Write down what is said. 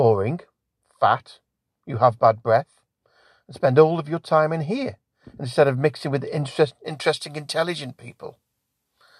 boring, fat, you have bad breath, and spend all of your time in here instead of mixing with interest, interesting, intelligent people.